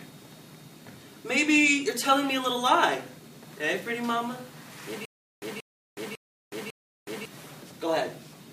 Maybe you're telling me a little lie. Hey, pretty mama, maybe Go ahead.